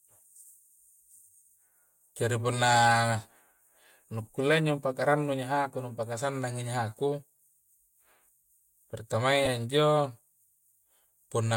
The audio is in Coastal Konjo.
Jari punna nukullei injo pakarannu nyahang nu paka sannangi nyahaku pertama ya injo punna